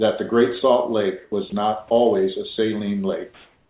that the Great Salt Lake was not always a saline lake.